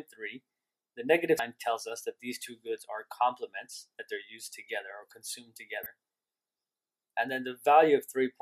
The negative sign tells us that these two goods are complements, that they're used together or consumed together. And then the value of 3.3,